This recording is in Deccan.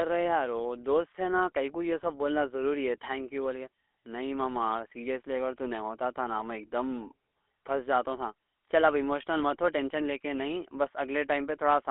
رہے، دوست ہے نا، کائیں کوں یہ سب بولنا ضروری ہے؟ نئیں ماما، سیریس لے کے تو نئیں ہوتا تھا نا، میں اکدم فس جاتا تھا۔ چل اب ایموشنل مت ہو، ٹینچن لے کے نئیں۔ بس اگلے ٹائم پہ تھوڑا